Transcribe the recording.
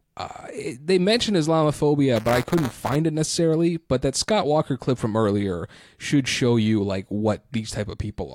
uh, it, they mentioned Islamophobia, but I couldn't find it necessarily. But that Scott Walker clip from earlier should show you like what these type of people